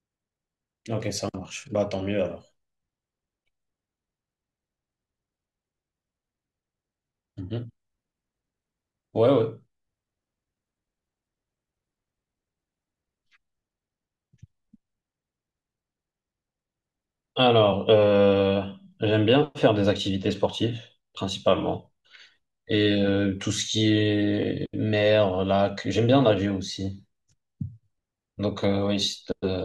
Ok, ça marche. Bah, tant mieux alors. Mhm. Ouais, ouais. Alors, euh, j'aime bien faire des activités sportives, principalement. Et euh, tout ce qui est mer, lac, j'aime bien nager aussi. Donc, euh, oui, si t- euh,